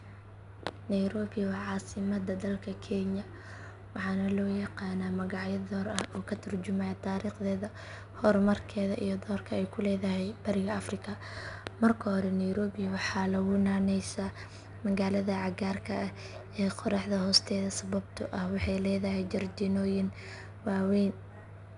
Nairobi waa caasimadda dalka kenya waxaana loo yaqaanaa magacyo dhowr ah oo ka tarjumaya taariikhdeeda, horumarkeeda iyo doorka ay ku leedahay bariga afrika. Marka hore nairobi waxaa lagu naaneysaa magaalada cagaarka ah ee qorraxda hoosteeda sababtoo ah waxay leedahay jardiinooyin waaweyn,